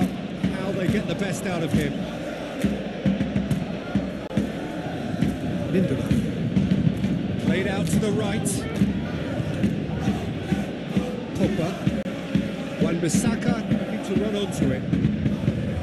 how they get the best out of him. Lindelof. Played out to the right. Pogba. Wan-Bissaka to run onto it.